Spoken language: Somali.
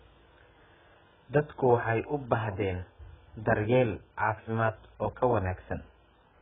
Dadku waxay u baahdeen daryeel caafimaad oo ka wanaagsan.